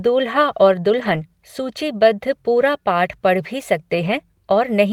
दूल्हा और दुल्हन सूचीबद्ध पूरा पाठ पढ़ भी सकते हैं और नहीं